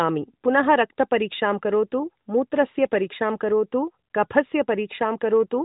ददामि पुनः रक्तपरीक्षां करोतु मूत्रस्य परीक्षां करोतु कफस्य परीक्षां करोतु